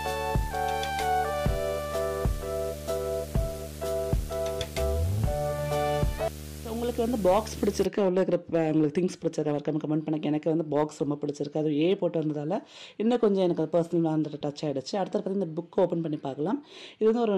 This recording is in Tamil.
ஸோ உங்களுக்கு வந்து பாக்ஸ் பிடிச்சிருக்கு அவ்வளோ இருக்கிற உங்களுக்கு திங்ஸ் பிடிச்சிருக்க மறக்காம கமெண்ட் பண்ணிக்க எனக்கு வந்து பாக்ஸ் ரொம்ப பிடிச்சிருக்கு அது ஏ போட்டு வந்ததால் இன்னும் கொஞ்சம் எனக்கு அது பர்சனலாக அந்த டச் ஆகிடுச்சு அடுத்த பற்றி இந்த புக் ஓப்பன் பண்ணி பார்க்கலாம் இது வந்து ஒரு